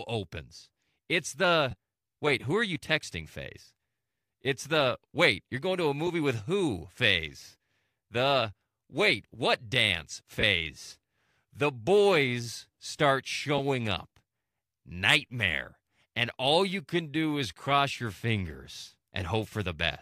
opens. It's the wait, who are you texting phase? It's the wait, you're going to a movie with who phase. The wait, what dance phase. The boys start showing up. Nightmare. And all you can do is cross your fingers and hope for the best.